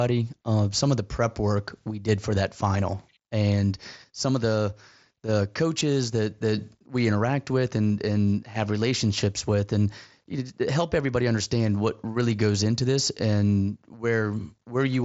uh, some of the prep work we did for that final and some of the the coaches that that we interact with and and have relationships with and help everybody understand what really goes into this and where where you